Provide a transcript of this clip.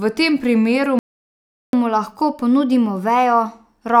V tem primeru mu lahko ponudimo vejo,